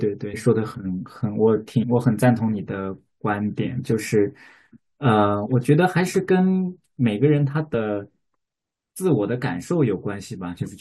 对对，说的很很，我挺我很赞同你的观点，就是，呃，我觉得还是跟每个人他的自我的感受有关系吧，就是